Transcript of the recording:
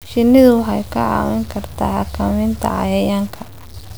Shinnidu waxay kaa caawin kartaa xakamaynta cayayaanka